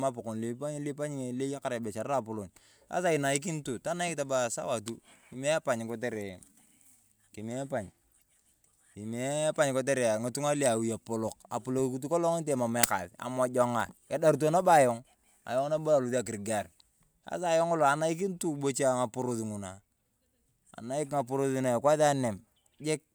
apokon lo eyakar ebishar loa polon, asaa inaikini tu, tanaik tamaa saawaa tu kimie ebay kotere, kimie ebay, kimie ebay kotere ng’itung’a lu awi apolout kolong emam ekas emojang’a kidarito nabo ayong, ayong nabo lo alosiakirigar. Asaa ayong lo anaikinit ng’aporos ng’una, tonaik ng’aporos ng’una na ekwaas anem jik